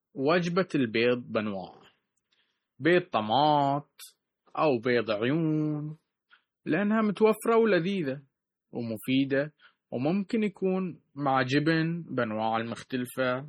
وجبة البيض بانواعه بيض طماط أو بيض عيون لأنها متوفرة ولذيذة ومفيدة و ممكن يكون مع جبن بأنواعه المختلفة